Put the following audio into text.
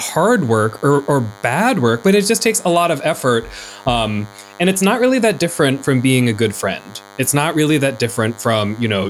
hard work or, or bad work, but it just takes a lot of effort. Um, and it's not really that different from being a good friend. It's not really that different from, you know,